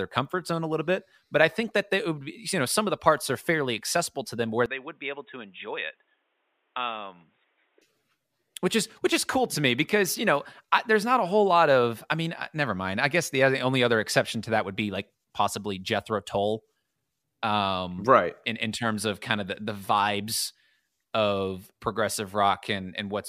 their comfort zone a little bit but i think that they would be, you know some of the parts are fairly accessible to them where they would be able to enjoy it um which is which is cool to me because you know I, there's not a whole lot of i mean never mind i guess the, the only other exception to that would be like possibly Jethro Tull. Um, right. In, in terms of kind of the, the vibes of progressive rock and, and what's